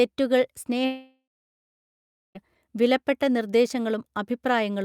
തെറ്റുകൾ സ്നേഹബുദ്ധ്യാ വിലപ്പെട്ട നിർദ്ദേശങ്ങളും അഭിപ്രായങ്ങളും